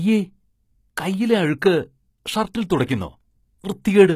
അയ്യേ. കൈയിലെ അഴുക്ക് ഷര്‍ട്ടില്‍ തുടയ്ക്കുന്നോ, വൃത്തികേട്.